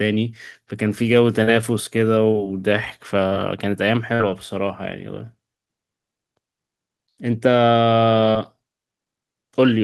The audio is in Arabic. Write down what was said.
التاني فكان في جو تنافس كده وضحك فكانت أيام حلوة بصراحة يعني انت قول لي